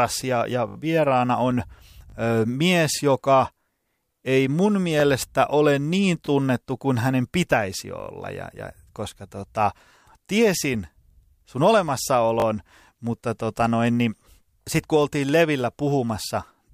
ja, ja vieraana on ö, mies, joka ei mun mielestä ole niin tunnettu kuin hänen pitäisi olla. Ja, ja, koska tota, tiesin sun olemassaolon, mutta tota noin, niin sitten kun oltiin Levillä puhumassa